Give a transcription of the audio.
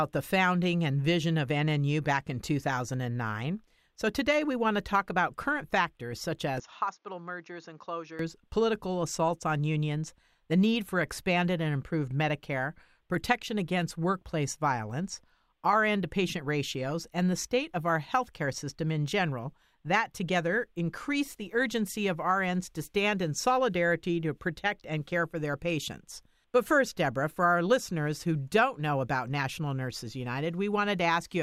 the founding and vision of NNU back in 2009. So today we want to talk about current factors such as hospital mergers and closures, political assaults on unions, the need for expanded and improved Medicare, protection against workplace violence, RN to patient ratios, and the state of our healthcare system in general, that together increase the urgency of RNs to stand in solidarity to protect and care for their patients. But first, Deborah, for our listeners who don't know about National Nurses United, we wanted to ask you